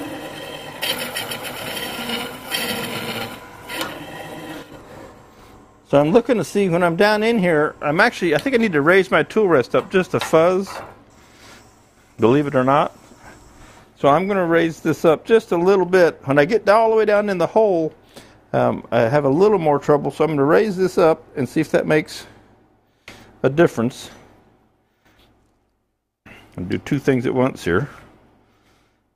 So I'm looking to see when I'm down in here, I'm actually, I think I need to raise my tool rest up just a fuzz, believe it or not. So I'm going to raise this up just a little bit. When I get all the way down in the hole, um, I have a little more trouble. So I'm going to raise this up and see if that makes a difference. i am going to do two things at once here.